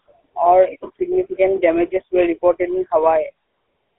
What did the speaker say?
or significant damages were reported in Hawaii.